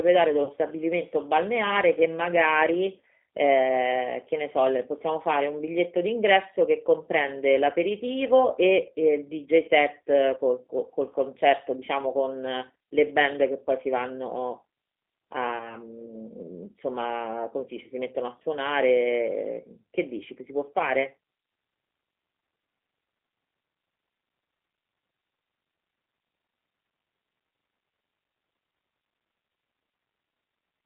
proprietario dello stabilimento balneare che magari, eh, che ne so, le- possiamo fare un biglietto d'ingresso che comprende l'aperitivo e eh, il DJ set eh, col, col- col concerto, diciamo, con eh, le band che poi si vanno a, mm, insomma, come si dice, si mettono a suonare. Che dici? Si può fare?